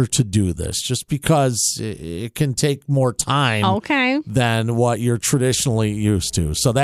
to do this, just because it can take more time okay. than what you're traditionally used to. So